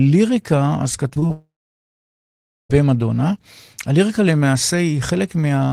הליריקה, אז כתבו ומדונה. הליריקה למעשה היא חלק מה...